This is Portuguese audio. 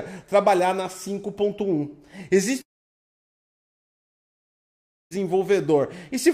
trabalhar na 5.1. Existem desenvolvedor. E se